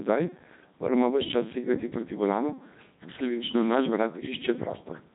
nazaj, moramo ves čas segati proti volanu, posledično naš vrat išče prostor.